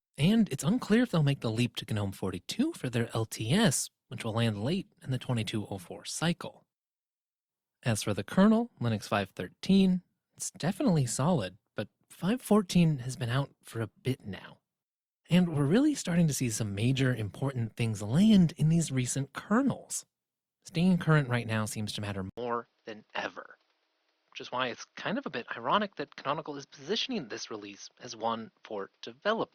And it's unclear if they'll make the leap to GNOME 42 for their LTS, which will land late in the 2204 cycle. As for the kernel, Linux 5.13, it's definitely solid, but 5.14 has been out for a bit now. And we're really starting to see some major important things land in these recent kernels. Staying current right now seems to matter more than ever, which is why it's kind of a bit ironic that Canonical is positioning this release as one for developers.